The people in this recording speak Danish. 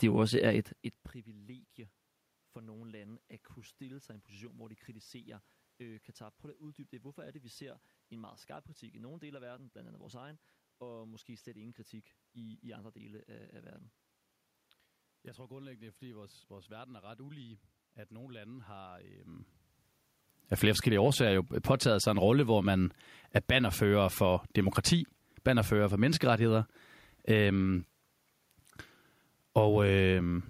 det jo også er et, et privilegie for nogle lande at kunne stille sig i en position, hvor de kritiserer øh, Katar. Prøv at uddybe det. Hvorfor er det, vi ser en meget skarp kritik i nogle dele af verden, blandt andet vores egen, og måske slet ingen kritik i, i andre dele af, af verden? Jeg tror grundlæggende, det er, fordi vores, vores verden er ret ulige, at nogle lande har... Øh af flere forskellige årsager jo påtaget sig en rolle, hvor man er bannerfører for demokrati, bannerfører for menneskerettigheder. Øhm, og øhm,